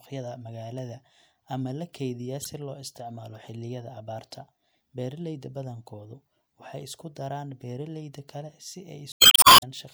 sugyada magalada, ama lakeydiya si loisticmalo xiliyada abaarta, beraleyda badan kodu, waxau iskudaraan, beraleyda kale, sii ay iskugutageran